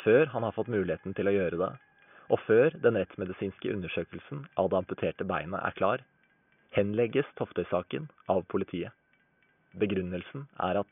før han har fått muligheten til å gjøre det, og før den rettsmedisinske undersøkelsen av det amputerte beinet er klar, henlegges Toftøy-saken av politiet. Begrunnelsen er at